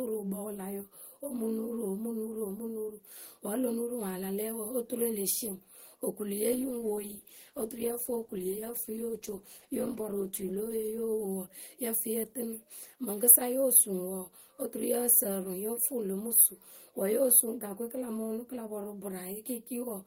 wǝrookpǝ wǝ la yɔɔ o mɨ nuuru o mɨ nuuru o mɨ nuuruwǝ́ o lo nuuru ŋwǝ a la lɛ wǝǝ, oturu e le sie ŋwǝ. Okuluye yǝ ŋ wo yǝ, oturu yǝ fɨ okuluye yǝ fɨ yo co. Yǝ ŋ pɔrʊ otui lo ǝyǝwe yóo wo wǝǝ yǝ fɨ yǝ tɨnɨ. Mǝŋkɨsa yo su ŋwǝ wǝǝ oturu yǝ sǝǝrɨ ŋwǝ yǝ ŋ fɨ ŋwǝ lo mɨ su Wǝ́ yo su gakǝwe ŋwǝ gakǝwe kɨ la mʊʊnʊ kɨ la pɔrʊ ŋpɨraaye kɩɩkɩɩ wǝǝ